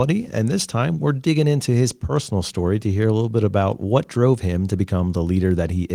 and this time we're digging into his personal story to hear a little bit about what drove him to become the leader that he